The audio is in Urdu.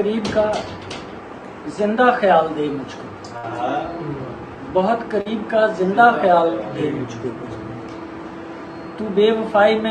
قریب کا زندہ خیال دے مجھ کو بہت قریب کا زندہ خیال دے مجھ کو تو بے وفائی میں